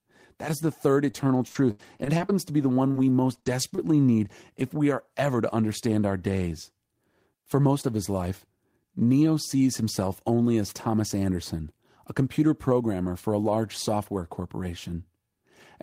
That is the third eternal truth, and it happens to be the one we most desperately need if we are ever to understand our days. For most of his life, Neo sees himself only as Thomas Anderson, a computer programmer for a large software corporation.